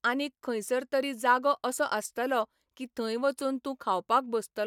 आनीक खंयसर तरी जागो असो आसतलो की थंय वचून तूं खावपाक बसतलो